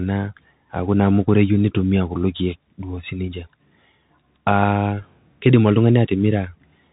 tenkarake mekure eyeu neitumia kulo keek duo sininche. Keidim oltung'ani atimira